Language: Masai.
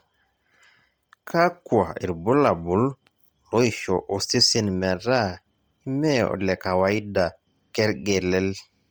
kakua irbulabol loisho osesen metaa ime olekawaida kergelel?